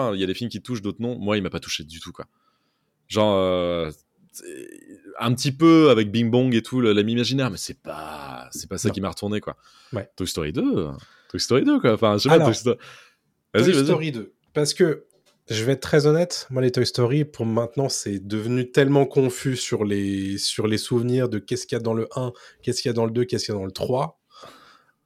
Hein. Il y a des films qui touchent, d'autres non. Moi, il m'a pas touché du tout, quoi. Genre. Euh, un petit peu avec Bing Bong et tout, l'ami imaginaire, mais c'est pas, c'est pas ça qui m'a retourné, quoi. Ouais. Toy Story 2. Hein. Toy Story 2, quoi. Enfin, je sais pas, Toy Story 2. Parce que je vais être très honnête, moi les Toy Story, pour maintenant, c'est devenu tellement confus sur les, sur les souvenirs de qu'est-ce qu'il y a dans le 1, qu'est-ce qu'il y a dans le 2, qu'est-ce qu'il y a dans le 3.